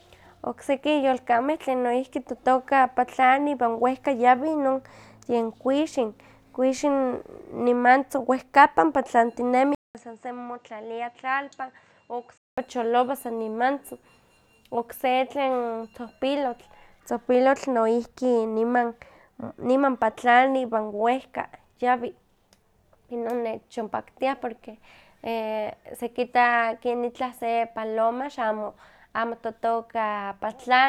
Okseki yolkameh tlen noihki patlanih iwan wehka yawih inon yen kuixin, kuixin nimantzin wehkapan patlantinemi iwan san semi motlalia tlalpan, o oksepa cholowa san nimantzin, okse tlen tzohpilotl, tzohpilotl noihki niman niman patlani iwan wehka yawi. Inon nechonpaktia porque sekitta ken itlah se paloma axmo amo totoka patlani